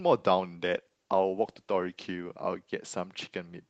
more down then I would walk to Tori Q I would get some chicken meat